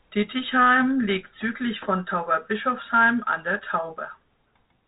Dittigheim liegt südlich von Tauberbischofsheim an der Tauber.